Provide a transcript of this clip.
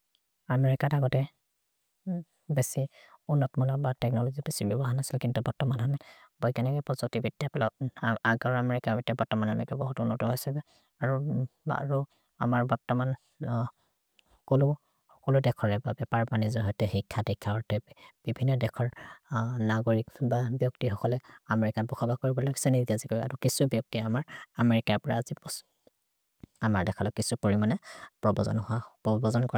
अमेरिकत् अगते बेसि उनत्मन ब तेक्नोलोजि पेसि बिवहन सिल किन्त बत मनमे। भै क्ēनेगे पोसो तिबित् त्ēपिल अगर् अमेरिकबेते बत मनमे ते बहुत् उनतहसेबे। अरु अमर् बत मनमे कोलो देखर् ए बबे। पर्पनि जोहते हिख देखर् तेपे। भिभिन देखर् नगरि बिवक्ति हखले अमेरिकत् बुखबकरि। भोल किस निति असिकर् अत केसु बिवक्ति अमर् अमेरिकत् प्रएअजिपोस्। अमर् देखल केसु परिमन प्रबजन ह। प्रबजन